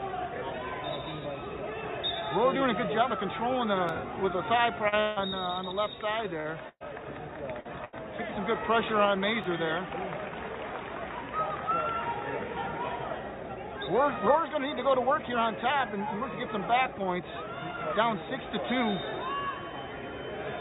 Rohr doing a good job of controlling the, uh, with a thigh pry on, uh, on the left side there. Keeping some good pressure on Mazur there. Rohr's going to need to go to work here on top and work to get some back points. Down 6 to two